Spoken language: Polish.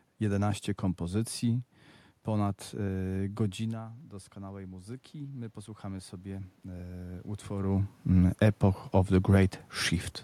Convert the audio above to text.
11 kompozycji, ponad godzina doskonałej muzyki. My posłuchamy sobie utworu mm, Epoch of the Great Shift,